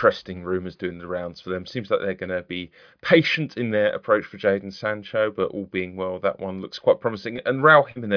interesting rumours doing the rounds for them. Seems like they're going to be patient in their approach for Jadon Sancho, but all being well, that one looks quite promising. And Raul Jimenez